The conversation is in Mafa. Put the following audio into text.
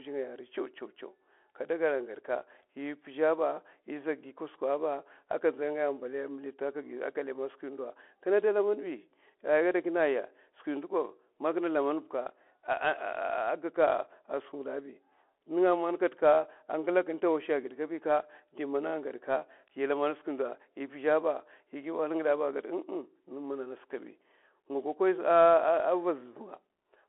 ngaya ariy chèwchèw. kada gada gasa angaya mpizhè akagada kakaka aka lèmènè a skwi ndo biy, kinè da lamanbay ay gada kinè ayè, a kinè da gada kat kata sè kam, agila kinè tawashè agid, akinè da lamana a skwi ndo ambali biy. yè gi wahala ngidè, ko kosuk magatsa apats ngidè ka kèlè ahud, kaza giya gonè vazaz